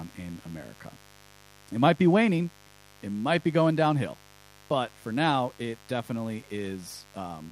in America. It might be waning, it might be going downhill, but for now, it definitely is. Um,